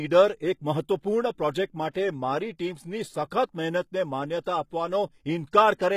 leader એક મહત્ત્વપૂર્ણ project માટે મારી ટીમ્સની સખત મહેનતને માન્યતા આપવાનો ઇનકાર કરે